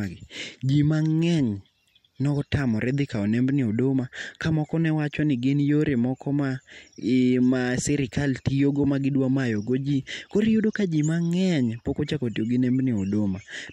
ji mang'eny ne otamre dhi kawo nembni mag Huduma ka moko ne wacho ni gin yore moko ma sirkal tiyogo magidwa mayo goji. Koro iyudo ka ji mang'eny pok ochako tiyo gi nembni Huduma.